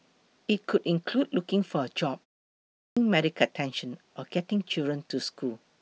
it could include looking for a job seeking medical attention or getting children to school